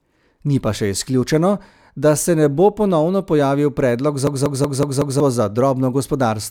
Ni pa še izključeno, da se ne bo ponovno pojavil predlog za drobno gospodarstvo.